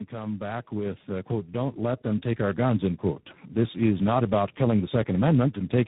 come back with, uh, quote, don't let them take our guns, end quote. This is not about killing the Second Amendment and taking